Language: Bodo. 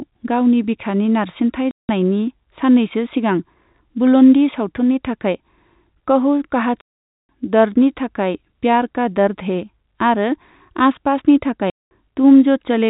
गावनि बिखानि नारसिनथाय जानायनि साननैसो सिगां बुलुंडी सावथुननि थाखाय कहो काहा दर्दनि थाखाय प्यार का दर्द है आरो आस पास नि थाखाय तुम जो चले